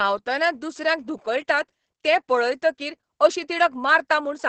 धांवतना दुसऱ्यांक धुकळटात तें पळयतकीर अशी तिडक मारता म्हूण